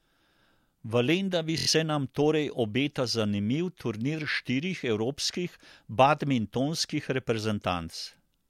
V Lendavi se nam torej obeta zanimiv turnir štirih evropskih badmintonskih reprezentanc.